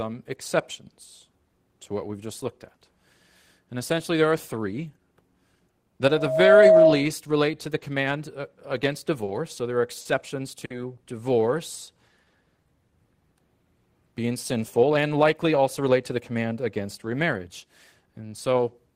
some exceptions to what we've just looked at. And essentially, there are three that, at the very least, relate to the command uh, against divorce. So there are exceptions to divorce being sinful, and likely also relate to the command against remarriage. And so,